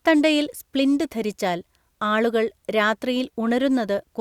കൈത്തണ്ടയിൽ splint ധരിച്ചാൽ ആളുകൾ രാത്രിയിൽ ഉണരുന്നത്